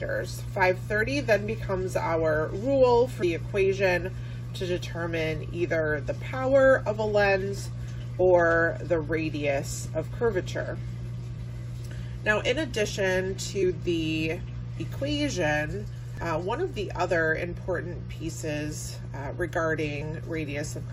530 then becomes our rule for the equation to determine either the power of a lens or the radius of curvature. Now, in addition to the equation, uh, one of the other important pieces uh, regarding radius of